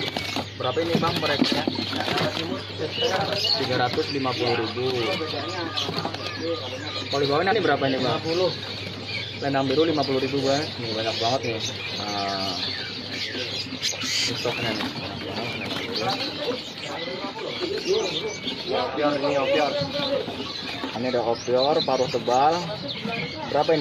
berapa ini bang mereknya 350 ribu kalau bawah ini berapa ini bang 50 lenang biru 50 ribu bang ini banyak banget nih nah, ini stoknya nih banyak Opior ini opior. Ini ada opior paruh tebal. Berapa ini